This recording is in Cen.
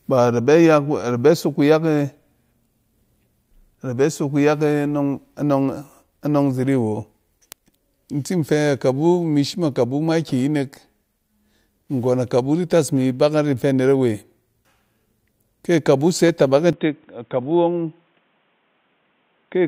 baa da be ya, ada be sok kuyak e, ada bɛ sok kuyak e nɔng, anɔng-anɔng ziri awo. In tsin fɛ akabu im shim akabu makiyinek nggɔn akabu di tas imi bakat ni in fɛ anet awe. kɛ akabu sɛ itabak itek, akabu ɔng, kɛ